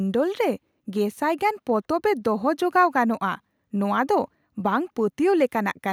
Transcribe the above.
ᱠᱤᱱᱰᱚᱞ ᱨᱮ ᱜᱮᱥᱟᱭ ᱜᱟᱱ ᱯᱚᱛᱚᱵ ᱮ ᱫᱚᱦᱚ ᱡᱚᱜᱟᱣ ᱜᱟᱱᱚᱜᱼᱟ ᱾ ᱱᱚᱶᱟ ᱫᱚ ᱵᱟᱝ ᱯᱟᱹᱛᱭᱟᱹᱣ ᱞᱮᱠᱟᱱᱟᱜ